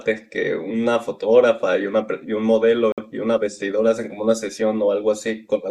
arte que una fotógrafa y una per- y un modelo y una vestidora hacen como una sesión o algo así con